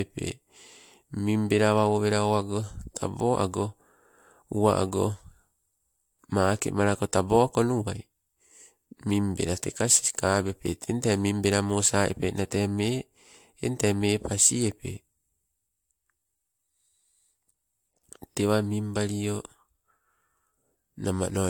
Minbela awa owela oh ago tabo uwa ago uwa ago makemalako tabo konnuai, mimbela teka skabepe tente minbela moo sa epenna mee. Eng tee mee pas epe, tewa minbalio, namanolike,